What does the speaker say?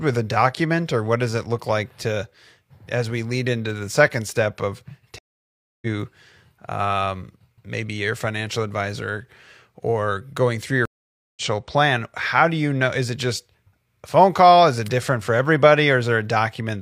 with a document or what does it look like to as we lead into the second step of to um, maybe your financial advisor or going through your financial plan, how do you know? Is it just a phone call? Is it different for everybody, or is there a document